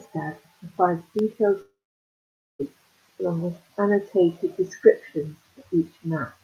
Fonstad provides detailed along with annotated descriptions for each map.